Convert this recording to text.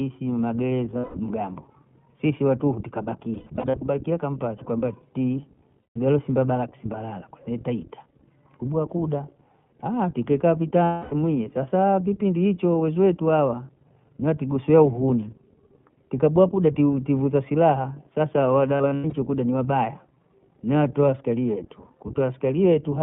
polisi, mageeza, mgambo, sisi watuhu tukabakia, baada ya kubakia kampala tukambwa ti tegeresi mbadala kisimbalala wataita kubwiwa kuda tikekaa vitana vyemwie sasa kipindi hicho weziwetu hawa niwatigosiwa uhuni tikabwa kuda ti- tivuza silaha, sasa wada wananchi kule ni wabaya ni hawa tu askari wetu, kutoa askari wetu